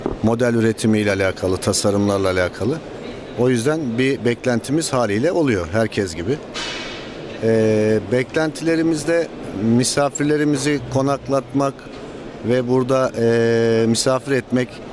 Model üretimiyle alakalı, tasarımlarla alakalı. O yüzden bir beklentimiz haliyle oluyor herkes gibi. Ee, beklentilerimizde misafirlerimizi konaklatmak ve burada e, misafir etmek